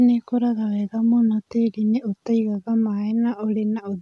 nĩ ikũraga wega mũno tĩri-inĩ ũta igaga maĩ na ũrĩ na